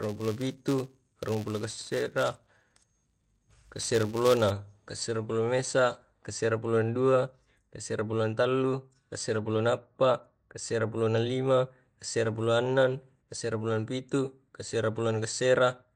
karua pulo pitu, karua pulo kassera, kaserapulona, kaserapulona mesa, kaserapulona dua, kaserabulan tallu, kasera pulona appa, kaserapulona lima, kaserabulon ennen, kasera bulona pitu, kaserabulona kasera,